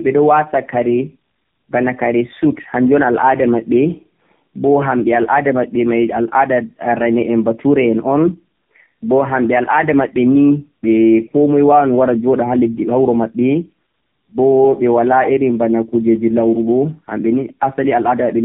ɓe ɗo waata kare bana kare suite hannjum on al'aada maɓɓe bo hamɓe al'aada maɓɓe al'aada arane en bature en un bo hamɓe al'aada maɓɓe ni ɓe komoy waawan wara joɗi ha wuro maɓɓe bo ɓe walaa irin kuujeeeji bana lawrugo hamɓe ni asali al'aada maɓɓe ni